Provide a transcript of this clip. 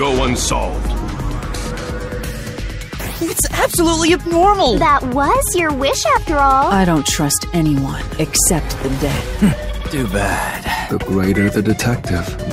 go unsolved. It's absolutely abnormal. That was your wish, after all. I don't trust anyone except the dead. Too bad the greater the detective,